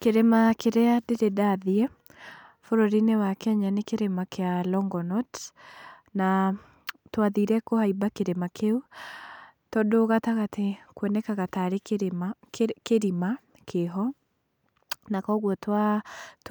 Kĩrĩma kĩrĩa ndĩrĩ ndathiĩ bũrũri-inĩ wa Kenya nĩ kĩrĩma kĩa Longonot , na twathire kũhaiba kĩrĩma kĩu tondũ gatagatĩ kuonekaga tarĩ kĩrĩma kĩrima kĩho, na kwoguo